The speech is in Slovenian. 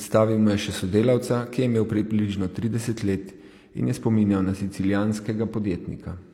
Predstavil mu je še sodelavca, ki je imel približno trideset let in je spominjal na sicilijanskega podjetnika.